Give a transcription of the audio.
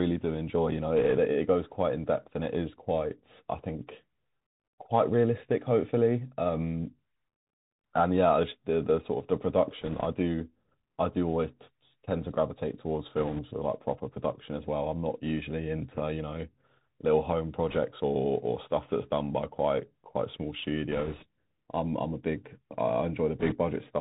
really do enjoy. You know, it it goes quite in depth and it is quite, I think, quite realistic, hopefully. Um, and yeah, I just, the the sort of the production, I do, I do always t t- tend to gravitate towards films with like proper production as well. I'm not usually into, you know, little home projects or or stuff that's done by quite quite small studios. I'm I'm a big, I I enjoy the big budget stuff